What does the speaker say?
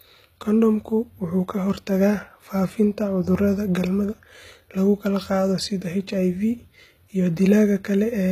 Kondhomku wuxuu ka hortagaa faafitaanka cudurrada galmada lagu kala qaado sida HIV iyo dilaaga kale ee